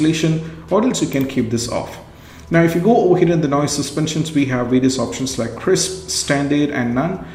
cancellation or else you can keep this off now if you go over here in the noise suppressions we have various options like crisp standard and none